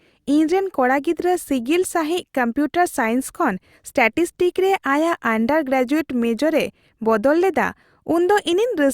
ᱤᱧᱨᱮᱱ ᱠᱚᱲᱟ ᱜᱤᱫᱽᱨᱟᱹ ᱥᱤᱜᱤᱞ ᱥᱟᱹᱦᱤᱡ ᱠᱚᱢᱯᱤᱭᱩᱴᱟᱨ ᱥᱟᱭᱮᱱᱥ ᱠᱷᱚᱱ ᱥᱴᱮᱴᱤᱥᱴᱤᱠ ᱨᱮ ᱟᱭᱟᱜ ᱟᱱᱰᱟᱨ ᱜᱨᱮᱡᱩᱭᱮᱴ ᱢᱮᱡᱚᱨ ᱮ ᱵᱚᱫᱚᱞ ᱞᱮᱫᱟ ᱩᱱᱫᱚ ᱤᱧᱤᱧ